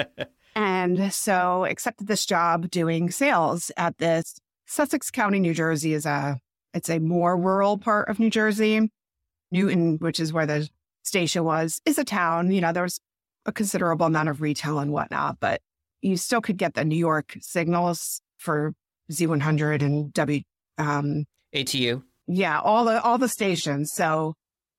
And so accepted this job doing sales at this Sussex County, New Jersey is a it's a more rural part of New Jersey. Newton, which is where the station was, is a town. You know, there was a considerable amount of retail and whatnot, but you still could get the New York signals for Z100 and W um, ATU. Yeah, all the all the stations. So,